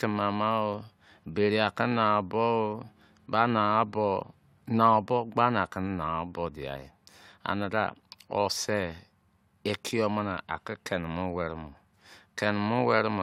keme ama bere ake na bo ba na bo bo gba na bo diai ane ga o se ikio mene a ke kene mo were mo kene mo were mo